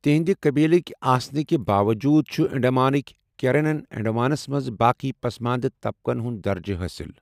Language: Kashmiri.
تِہنٛدِ قٔبلٕک آسنہٕ کہِ باووٚجوٗد چھِ انڈمانٕک کیرنَن انڈمانَس منٛز باقی پسماندٕ طبقَن ہُنٛد درجہِ حٲِصل۔